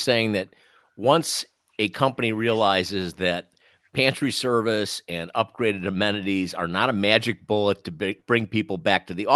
saying that once a company realizes that pantry service and upgraded amenities are not a magic bullet to b- bring people back to the